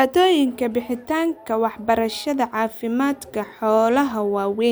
Dhibaatooyinka bixinta waxbarashada caafimaadka xoolaha waa weyn.